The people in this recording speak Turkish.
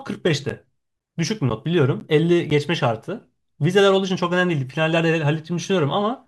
45'ti. Düşük bir not biliyorum. 50 geçme şartı. Vizeler olduğu için çok önemli değildi. Finallerde hal- halledeceğimi düşünüyorum ama